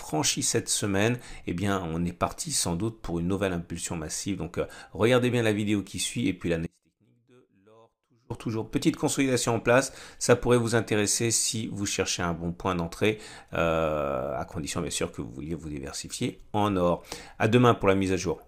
franchit cette semaine, eh bien, on est parti sans doute pour une nouvelle impulsion massive. Donc, euh, regardez bien la vidéo qui suit et puis l'analyse toujours petite consolidation en place. Ça pourrait vous intéresser si vous cherchez un bon point d'entrée, euh, à condition bien sûr que vous vouliez vous diversifier en or. À demain pour la mise à jour.